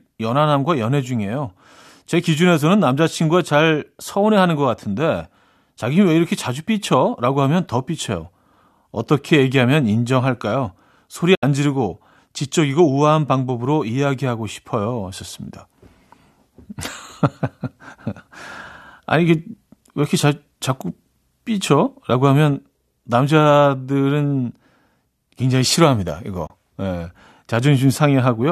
연하남과 연애 중이에요. 제 기준에서는 남자친구가 잘 서운해하는 것 같은데 자기 왜 이렇게 자주 삐쳐? 라고 하면 더 삐쳐요. 어떻게 얘기하면 인정할까요? 소리 안 지르고 지적이고 우아한 방법으로 이야기하고 싶어요. 하셨습니다. 아니 이게 왜 이렇게 자, 자꾸 삐쳐? 라고 하면 남자들은 굉장히 싫어합니다. 이거 예, 자존심 상해하고요.